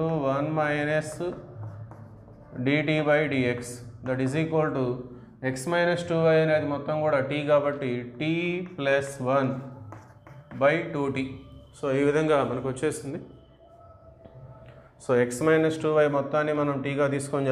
one 1 minus dt by dx that is equal x minus two y అనేది మొత్తం కూడా t కాబట్టి t plus one by two t so ఈ విధంగా మనకు వచ్చేసింది so x minus two y మొత్తాన్ని మనం టీగా తీసుకొని